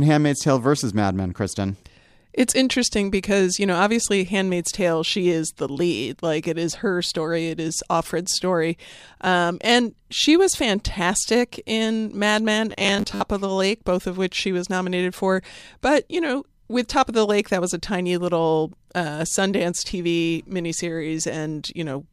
Handmaid's Tale versus Mad Men, Kristen? It's interesting because, you know, obviously Handmaid's Tale, she is the lead. Like, it is her story, it is Offred's story. Um, and she was fantastic in Mad Men and Top of the Lake, both of which she was nominated for. But, you know, with Top of the Lake, that was a tiny little uh, Sundance TV miniseries and, you know,